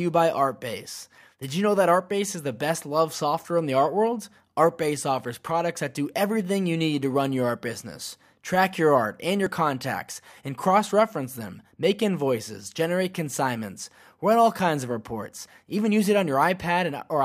you by Artbase. Did you know that Artbase is the best loved software in the art world? Artbase offers products that do everything you need to run your art business. Track your art and your contacts and cross reference them. Make invoices, generate consignments, run all kinds of reports, even use it on your iPad or